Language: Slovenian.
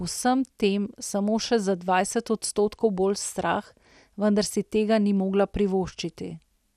vsem tem samo še za dvajset odstotkov bolj strah, vendar si tega ni mogla privoščiti.